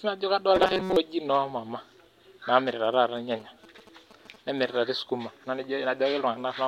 naa ajobkafolta tenewueji nomama namirita sikuma nemirita irnyanya